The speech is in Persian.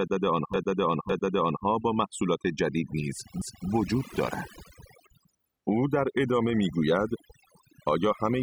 آنها با محصولات جدید نیز وجود دارد. او در ادامه میگوید آیا همه